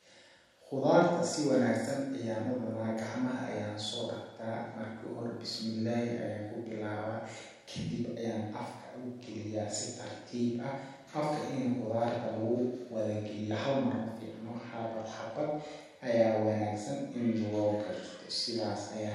Qudaar ta si wanaagsan ayaan u cunaa gacmaha ayaan soo dhaqdaa, kadib ayaan afka u galiyaa si tartiib ah ,afka ini qudaarta hal mar lawada gaiyo ma fiicno ,xabad xabad ayaa wanaagsan in loo gashto sidaas